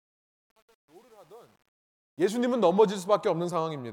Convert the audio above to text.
예스를 하던 노를 하던 예수님은 넘어질 수밖에 없는 상황입니다.